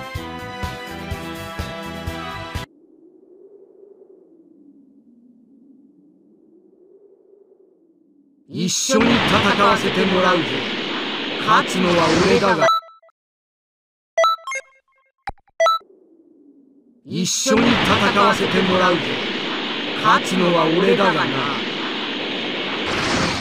一緒に戦わせてもらうぜ勝つのは俺だが一緒に戦わせてもらうぜ勝つのは俺だがな